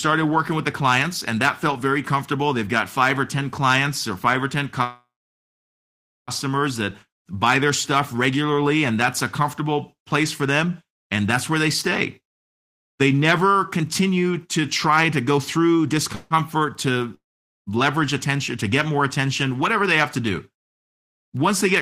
started working with the clients, and that felt very comfortable. They've got five or 10 clients or five or 10 customers that buy their stuff regularly, and that's a comfortable place for them. And that's where they stay. They never continue to try to go through discomfort to leverage attention, to get more attention, whatever they have to do. Once they get